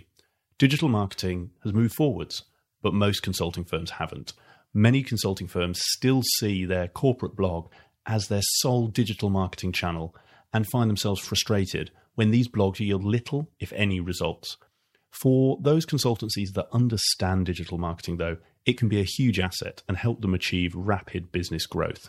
Digital marketing has moved forwards, but most consulting firms haven't. Many consulting firms still see their corporate blog as their sole digital marketing channel and find themselves frustrated when these blogs yield little, if any, results. For those consultancies that understand digital marketing, though, it can be a huge asset and help them achieve rapid business growth.